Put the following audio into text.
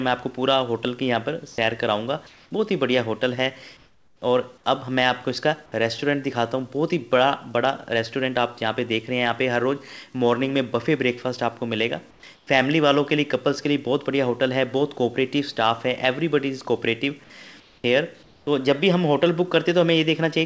मैं आपको पूरा होटल की यहाँ पर सैर कराऊँगा बहुत ही बढ़िया होटल है और अब मैं आपको इसका रेस्टोरेंट दिखाता हूँ बहुत ही बड़ा बड़ा रेस्टोरेंट आप यहाँ पे देख रहे हैं यहाँ पे हर रोज़ मॉर्निंग में बफ़े ब्रेकफास्ट आपको मिलेगा फैमिली वालों के लिए कपल्स के लिए बहुत बढ़िया होटल है बहुत कोऑपरेटिव स्टाफ है एवरीबडी इज़ कोऑपरेटिव हेयर तो जब भी हम होटल बुक करते हैं तो हमें ये देखना चाहिए